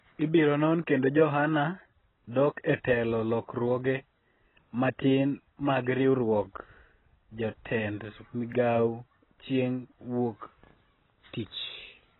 ibiro non kendo Johana dok e telo lokruoge matin mag riwruog jotend migawo chieng' wuok tich